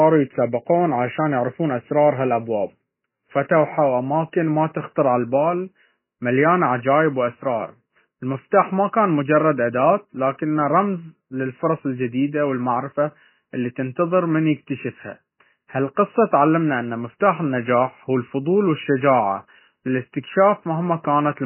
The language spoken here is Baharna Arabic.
صاروا يتسابقون علشان يعرفون أسرار هالأبواب، وفتحوا أماكن ما تخطر على البال، مليانة عجائب وأسرار. المفتاح ما كان مجرد أداة، لكنه رمز للفرص الجديدة والمعرفة اللي تنتظر من يكتشفها. هالقصة تعلمنا إن مفتاح النجاح هو الفضول والشجاعة للاستكشاف مهما كانت